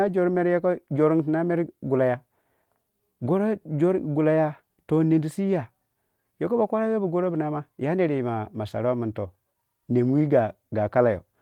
jor mere, jorin tuna yoko mere gullai ya garo jor gullai ya toh nedisiya yoko ba kwarayirwa a gorobuna ma yaner wu ma sarwai min toh nemwina ga kallayo